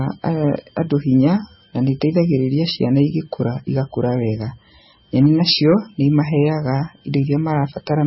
andũ hinya, na nĩ ĩteithagĩrĩria ciana igĩkũra, igakũra wega. Nyeni nacio, nĩ imaheyaga indo iria marabatara